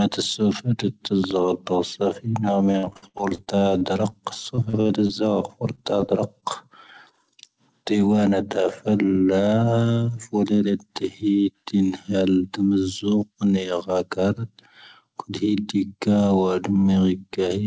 ⵎⴰⵜⴻⵜⵜⴰ ⵙoⴼⴼⴰ ⴷoⵏⴰⵎ ⴼⵓⵔⵜⴰⴷⴰ ⵏⴻⵎ ⵏⴰⵇⵇⴰ ⵙⵓⴼ ⴼⵓⵔⵜⴰ ⴷⴰ ⵔⴰⵇⵇ ⴷⵉⵡⴰⵏⴻ ⵜⴰⴼⴰⵜ ⴼoⴷⴻⵔⴰⵜⵜⴻⵀⵉ ⵢⴻⵜⵜⵉ ⴽⵓⴷⵉⵔⵉⵜ ⵜⵉⵀⴰ ⴽⵓⴷⴰⵔⴰ ⵀⵉⵢⵢⴻ ⵎⴰⵔⴰⵀⵉⴽ